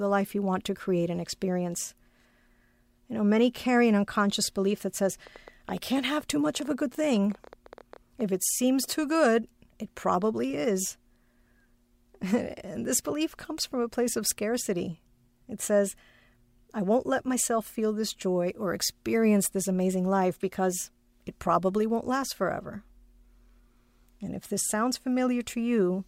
the life you want to create and experience. You know, many carry an unconscious belief that says, I can't have too much of a good thing, if it seems too good, it probably is. and this belief comes from a place of scarcity. It says, I won't let myself feel this joy or experience this amazing life because it probably won't last forever. And if this sounds familiar to you,